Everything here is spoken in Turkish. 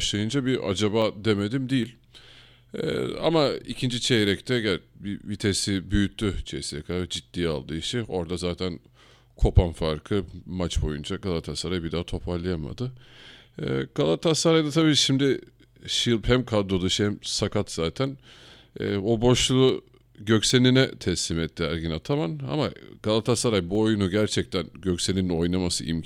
başlayınca bir acaba demedim değil. Ee, ama ikinci çeyrekte gel, bir vitesi büyüttü CSK ciddiye aldı işi. Orada zaten kopan farkı maç boyunca Galatasaray bir daha toparlayamadı. Ee, Galatasaray'da tabii şimdi Shield hem kadro dışı hem sakat zaten. Ee, o boşluğu Göksen'ine teslim etti Ergin Ataman ama Galatasaray bu oyunu gerçekten Göksen'in oynaması